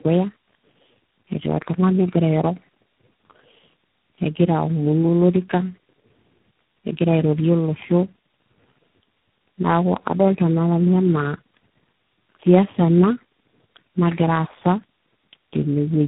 dukuya, netii oltungani ogira airo, egira aomonu olrika egira airorie oloesho. neeku kadoolta nanu anaa siasa ena nagira aasa tene wueji.